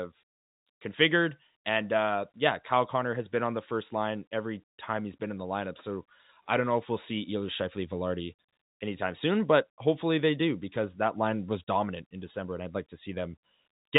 of configured. And uh, yeah, Kyle Connor has been on the first line every time he's been in the lineup, so I don't know if we'll see Ehlers Scheifele Vilardi anytime soon, but hopefully they do because that line was dominant in December, and I'd like to see them